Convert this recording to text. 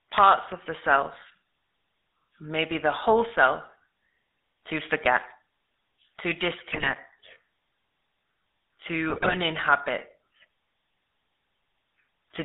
parts of the self, maybe the whole self, to forget, to disconnect, to uninhabit, to